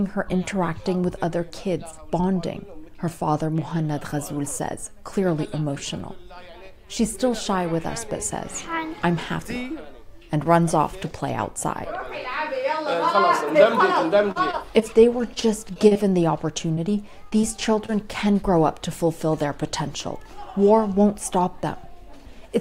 her interacting with other kids, bonding, her father Muhannad Ghazul says, clearly emotional. She's still shy with us but says, I'm happy, and runs off to play outside. Uh, if they were just given the opportunity, these children can grow up to fulfill their potential. War won't stop them.